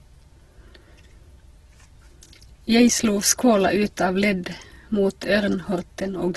- Jeg slo skåla ut av ledd mot Ørn-Horten